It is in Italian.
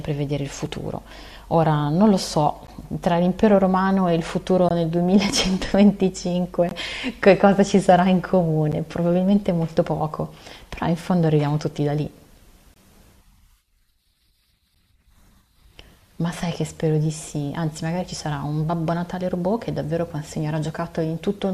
prevedere il futuro. Ora, non lo so, tra l'impero romano e il futuro nel 2125, che cosa ci sarà in comune? Probabilmente molto poco, però in fondo arriviamo tutti da lì. Ma sai che spero di sì, anzi magari ci sarà un Babbo Natale robot che davvero consegnerà giocattoli in tutto il